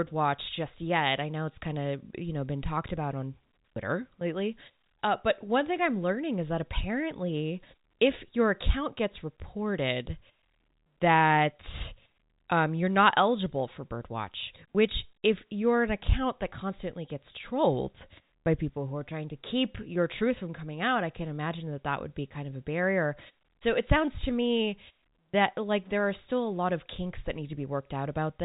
Birdwatch just yet. I know it's kind of you know been talked about on Twitter lately, uh, but one thing I'm learning is that apparently, if your account gets reported, that um, you're not eligible for birdwatch, which, if you're an account that constantly gets trolled by people who are trying to keep your truth from coming out, I can imagine that that would be kind of a barrier. So it sounds to me that like there are still a lot of kinks that need to be worked out about